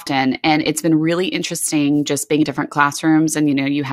often. And it's been really interesting just being different classrooms. And, you know, you